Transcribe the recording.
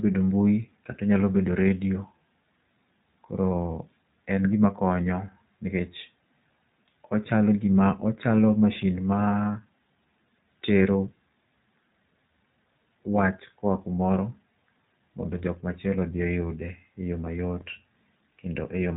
bedo mbui kata onyalo bedo redio. Koro en gima konyo nikech ochalo gima ochalo masin ma tero wach koa kumoro mondo jok machielo odhi oyude mayot kendo eyo